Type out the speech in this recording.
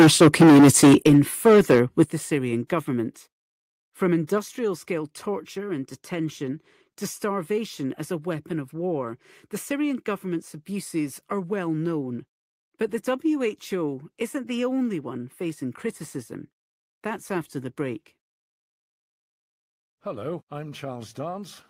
community in further with the Syrian government. From industrial scale torture and detention to starvation as a weapon of war, the Syrian government's abuses are well known. But the WHO isn't the only one facing criticism. That's after the break. Hello, I'm Charles Dance,